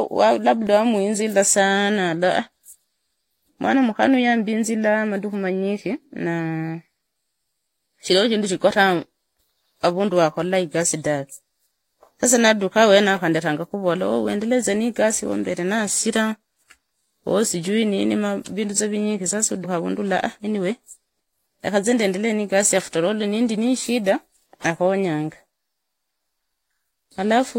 ala labda wamuyinzila sana, ala nagaruka inyuma, nahenza ala labda wamuyinzila sana, ala mwana mukana uyu yainzila madiku manyinje na shivehoshindo shigota havindu hakola igasi dave. Sasa naduka ahene yao atanga kukuvola oh wandeleze nigasi, oh mbeye nahasira, oh sijui nini, vindu vinyinji za. Sasa uduka avundu ola a anyway, rekaza nzendelee nigasi after all nindi ni shida anyonyanga.